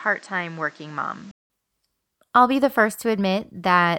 part time working mom. I'll be the first to admit that